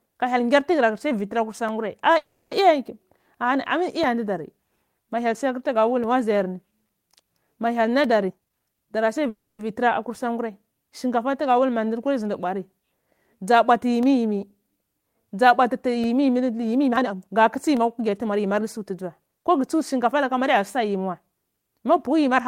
ka hyeh nggar bugur bugorosi vi tura akwai sangurai mu hyel siyaku wziyarni ma hyel nadari dara sunwa vi tura akwi sangurai shinkafa ga wu fa madukura ndi vibi are dzaviti yimi yimi ɗza pwatigimiyimi ka kitsi yimir ni a hwi kuigar ni koga tsu shinkafa laka adiya sa yimi wai ma pu yimar hankur